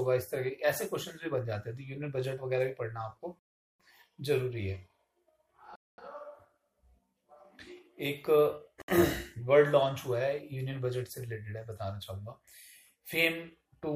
होगा इस तरह के ऐसे क्वेश्चंस भी बन जाते हैं तो यूनियन बजट वगैरह भी पढ़ना आपको जरूरी है एक वर्ड लॉन्च हुआ है यूनियन बजट से रिलेटेड है बताना चाहूँगा फेम टू